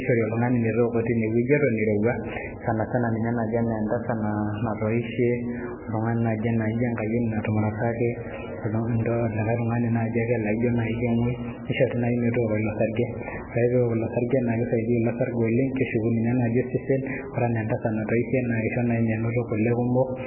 oltung'ani metooko tinewueji eton eirowua sanasana ninye naaji enaa entasat natoishe oltung'ani naaji naijo enkayioni natumurataki oltung'ani duo likae tung'ani naaji ake laijo naaji kemuoi nishori naaji metooko ilo sarge ore ake pewok ilo sarge naa kisaidia ilo sarge oleng' keshuku ninye naaji osesen ore enaa entasat natoishe naa kisho naaji menoto kule kumok